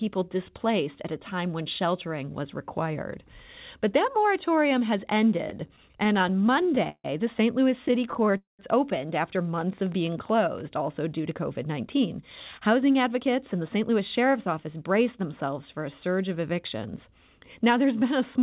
people displaced at a time when sheltering was required. But that moratorium has ended, and on Monday, the St. Louis city courts opened after months of being closed, also due to COVID 19. Housing advocates and the St. Louis Sheriff's Office braced themselves for a surge of evictions. Now, there's been a